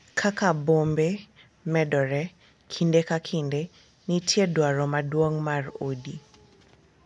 Kaka bombe medore, kinde ka kinde nitie dwaro maduong’ mar udi